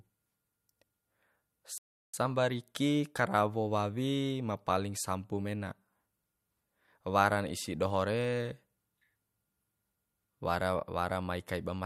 sambariki karawo wawi ma paling sampu mena warar isi doho re wara wara mai kaiba ma